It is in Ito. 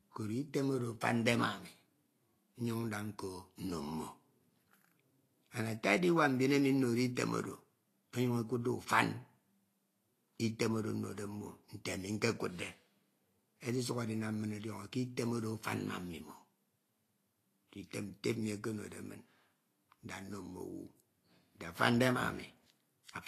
koro item oro afande ma ami nyun nda nko nno mmo. and ata adicoak mbin emi nnode item oro onyun okudde ufan item oro nnode mmo nte ami nkokudde esisuk edinam min ndiono kutem oro afan ma mmimo. kitem nte mmi okonode min nda nno mmowu nte afanda ma ami.